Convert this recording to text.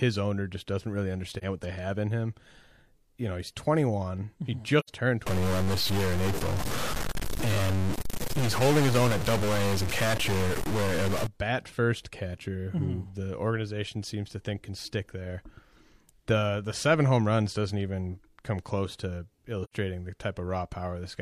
his owner just doesn't really understand what they have in him. You know, he's 21. Mm-hmm. He just turned 21 this year in April. And he's holding his own at double A as a catcher, where a, a bat first catcher who mm-hmm. the organization seems to think can stick there. The the seven home runs doesn't even come close to illustrating the type of raw power this guy